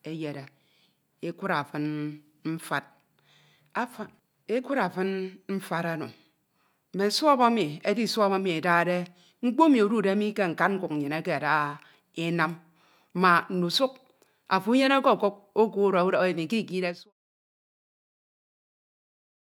eyere ekura fin mfad, af ekura fin mfad oro, mme suọp emi edi suọp emi edade mkpo emi edude mi ke nkan nkuk nnyin emi eda enam mbak ndusuk afo unyeneke ọkuk uka urua udọhọ̀ emo ika ikidep suọp mbakara, afo ada mme mkpo